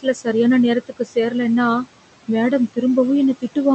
சரியான நேரத்துக்கு சேரலைன்னா, மேடம் திரும்பவும் என்ன திட்டுவாங்க.